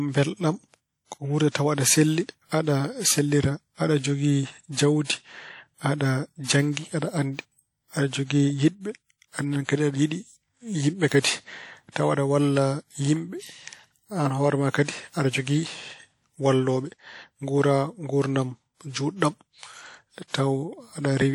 mbelɗam ko wuurde tawa aɗa selli, aɗa sellira, aɗa jogii jawdi, aɗa janngii, aɗa anndi, aɗa jogii yiɗɓe, aan ne kadi aɗa yiɗi yimɓe kadi. Tawa aɗa walla yimɓe, aan hoore ma kadi aɗa jogii wallooɓe. Nguura nguurndam juutɗam, tawa aɗa rewi